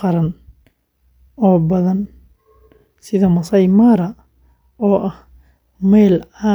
qaran oo badan sida Maasai Mara, oo ah meel